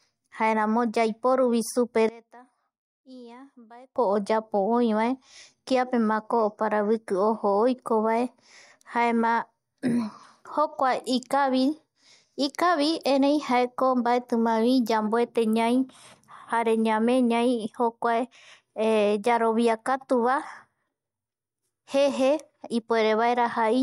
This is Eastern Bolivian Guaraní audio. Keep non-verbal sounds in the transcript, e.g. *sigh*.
jaeramo yaiporu supereta ïa mbaeko oiporu oivae kiapemako oparaviki ojo oiko vae jaema jokuae *noise* ikavi, ikavi erei mbaetimavi yambiete ñai jare ñamee ñaivi jokuae *hesitation* yaroviakatu jeje ipuerevaera jaiño